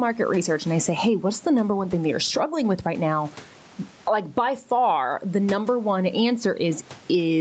market research and I say, "Hey, what's the number one thing that you're struggling with right now?" Like by far, the number one answer is is